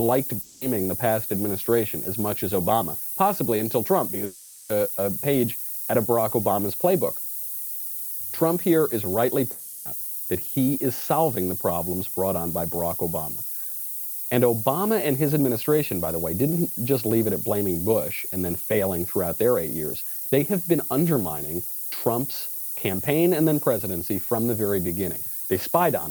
liked blaming the past administration as much as Obama, possibly until Trump, because a, a page out of Barack Obama's playbook. Trump here is rightly out that he is solving the problems brought on by Barack Obama. And Obama and his administration, by the way, didn't just leave it at blaming Bush and then failing throughout their eight years. They have been undermining Trump's campaign and then presidency from the very beginning. They spied on